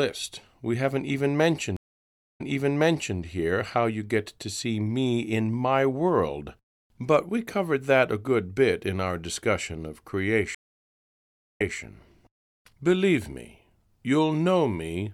list. We haven't even mentioned here how you get to see me in my world, but we covered that a good bit in our discussion of creation. Believe me, you'll know me